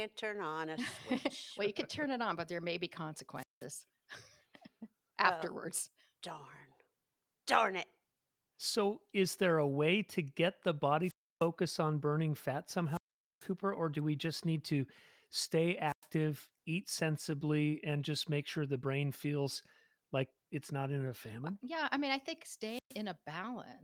turn on a switch. well, you can turn it on, but there may be consequences afterwards. Oh, darn. Darn it. So, is there a way to get the body focus on burning fat somehow, Cooper? Or do we just need to stay active, eat sensibly, and just make sure the brain feels like it's not in a famine? Yeah, I mean, I think staying in a balance